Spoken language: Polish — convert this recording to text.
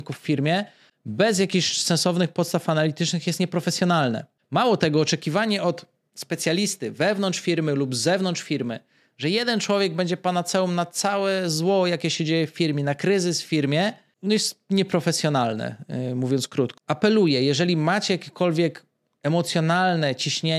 w firmie bez jakichś sensownych podstaw analitycznych jest nieprofesjonalne. Mało tego, oczekiwanie od specjalisty wewnątrz firmy lub z zewnątrz firmy, że jeden człowiek będzie panaceum na całe zło, jakie się dzieje w firmie, na kryzys w firmie, no jest nieprofesjonalne, y, mówiąc krótko. Apeluję, jeżeli macie jakiekolwiek emocjonalne ciśnienie